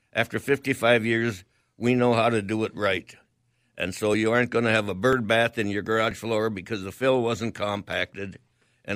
after 55 years, we know how to do it right. And so you aren't going to have a bird bath in your garage floor because the fill wasn't compacted. And